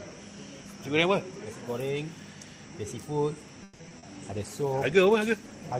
Nasi goreng apa? Nasi goreng. Ada seafood. Ada sop. Harga apa harga?